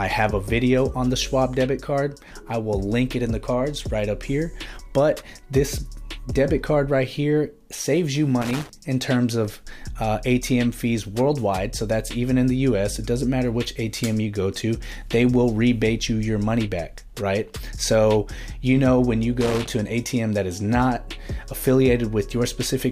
I have a video on the Schwab debit card. I will link it in the cards right up here, but this debit card right here saves you money in terms of uh, ATM fees worldwide. So that's even in the US. It doesn't matter which ATM you go to, they will rebate you your money back, right? So you know when you go to an ATM that is not affiliated with your specific